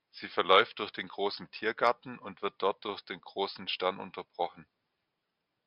Sie verläuft durch den Großen Tiergarten und wird dort durch den Großen Stern unterbrochen.